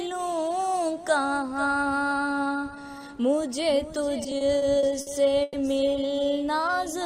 मिलूं कहाँ मुझे तुझसे मिलना